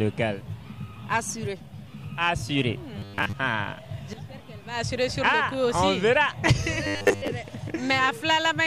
lequel Assuré. Assuré. Hmm. Ah, ah sur le ah, aussi. On verra. Mais à la